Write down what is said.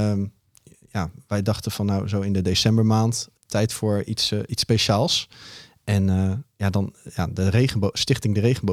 ja, wij dachten van nou zo in de decembermaand tijd voor iets, eh, iets speciaals. En eh, ja, dan ja, de regenbo Stichting de Regenboogboom,